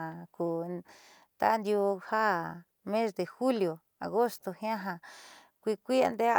jaku tandiuú ja mes de julio, agosto jiaa kuii kuii nde'eando